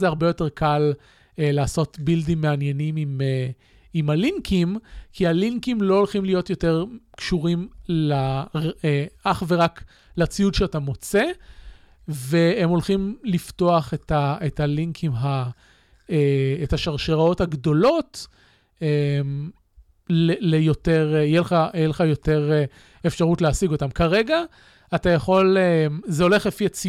זה הרבה יותר קל אה, לעשות בילדים מעניינים עם... אה, עם הלינקים, כי הלינקים לא הולכים להיות יותר קשורים ל, אה, אך ורק לציוד שאתה מוצא, והם הולכים לפתוח את, ה, את הלינקים, ה, אה, את השרשראות הגדולות. אה, ליותר, אה, יהיה לך, יהיה לך יותר אה, אפשרות להשיג אותם. כרגע אתה יכול, אה, זה הולך לפי